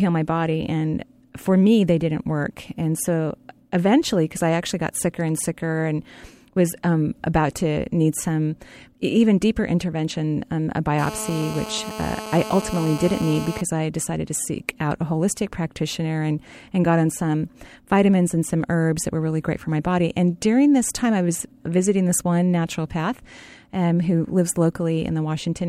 heal my body. And for me, they didn't work. And so eventually, because I actually got sicker and sicker, and was um, about to need some even deeper intervention, um, a biopsy, which uh, I ultimately didn't need because I decided to seek out a holistic practitioner and, and got on some vitamins and some herbs that were really great for my body. And during this time, I was visiting this one naturopath um, who lives locally in the Washington